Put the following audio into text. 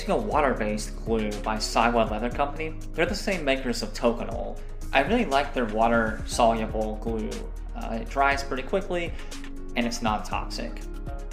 a water-based glue by Seiwa Leather Company. They're the same makers of Tokonole. I really like their water-soluble glue. Uh, it dries pretty quickly, and it's non-toxic.